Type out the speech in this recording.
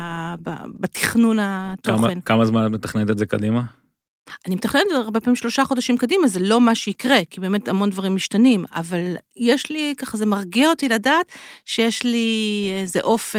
ב- ב- בתכנון התוכן. כמה, כמה זמן את מתכננת את זה קדימה? אני מתכננת את זה הרבה פעמים שלושה חודשים קדימה, זה לא מה שיקרה, כי באמת המון דברים משתנים, אבל יש לי, ככה זה מרגיע אותי לדעת שיש לי איזה אופק